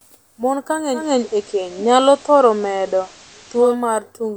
Mon ka ng'eny e keny nyalo thoro medo thuolo mar tungni